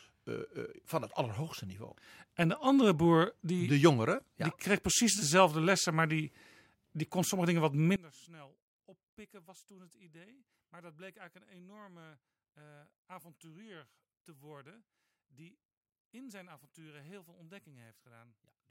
eh, eh, van het allerhoogste niveau. En de andere boer, die, de jongere, die kreeg precies dezelfde lessen, maar die, die kon sommige dingen wat minder snel oppikken, was toen het idee. Maar dat bleek eigenlijk een enorme uh, avonturier te worden, die in zijn avonturen heel veel ontdekkingen heeft gedaan. Ja, de